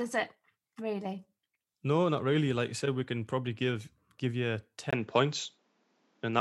is it? Really? No, not really. Like I said, we can probably give give you 10 points and